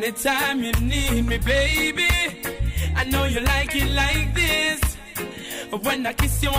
anytime you need me, baby. I know you like it like this. When I kiss you on